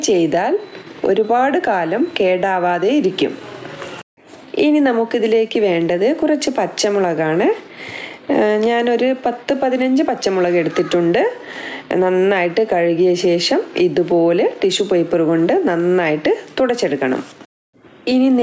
ചെയ്താൽ ഒരുപാട് കാലം കേടാവാതെ ഇരിക്കും ഇനി നമുക്കിതിലേക്ക് വേണ്ടത് കുറച്ച് പച്ചമുളകാണ് ഞാനൊരു പത്ത് പതിനഞ്ച് പച്ചമുളക് എടുത്തിട്ടുണ്ട് നന്നായിട്ട് കഴുകിയ ശേഷം ഇതുപോലെ ടിഷ്യൂ പേപ്പർ കൊണ്ട് നന്നായിട്ട് തുടച്ചെടുക്കണം ഇനി